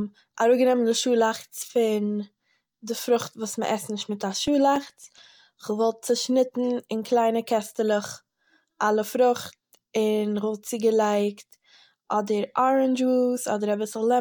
אראפגענומען די שאלאכץ פון די פרוכט וואס מען עסט נישט מיט א שאלאכץ, כ'וואלט צעשניטן אין קליינע קעסטעלעך אלע פרוכט און וואלט צוגעלייגט אדער ארענדזש-דזשוס אדער אביסל